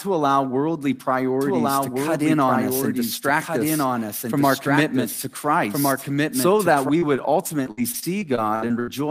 to allow worldly priorities to cut in on us and distract us from our commitment to Christ so that we would ultimately see God and